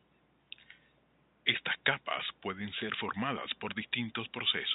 Estas capas pueden ser formadas por distintos procesos.